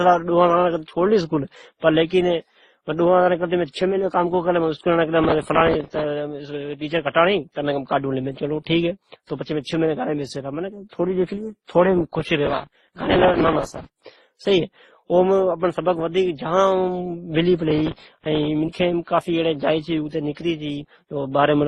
ڈو وان ھزارین لے کرتے اسکول چھوڑلے۔ معنی گھڑی لاری نہ ناسا جکو ھی اوم خش ریوا ۔ امچی